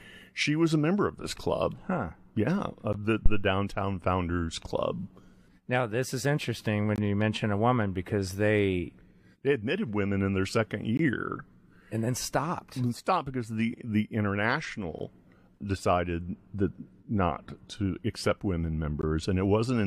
She was a member of this club. Huh. Yeah, of the, the Downtown Founders Club. Now, this is interesting when you mention a woman because they. They admitted women in their second year. And then stopped. And stopped because the, the international decided that not to accept women members, and it wasn't